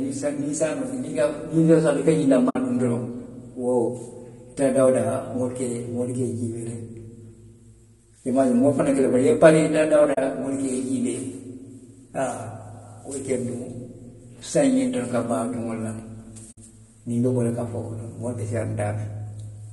nniŋ saawoo lo loŋ, i ka ňiŋ danmaa duŋ doroŋ. Wo, ndalita wo le la. Moolu ke, moolu ka i jiicee doroŋ. I maŋ a jee moo fanaŋ ka duwaa le i ye paree, i taata i jiibee daa daa moolu ka i jiibee, haa. Wo le ka nduŋ saayiŋ ňiŋ dondika baa doŋo la, niŋ nbe bo la kafoo kono, moolu be siiyaariŋ daamiŋ na.